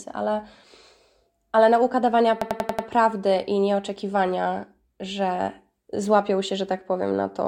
ale, ale nauka dawania prawdy i nieoczekiwania, że złapią się, że tak powiem, na